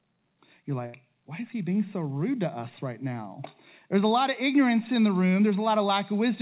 You're like, why is he being so rude to us right now? There's a lot of ignorance in the room. There's a lot of lack of wisdom